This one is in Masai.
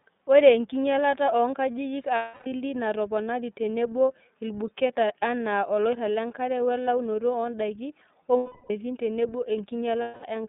Ore enkinyalata oo nkajijik asili natoponari tenebo ilbuketa anaa oloirag lenkare welaunoto ondaiki omoyiaritin tenebo enkinyalata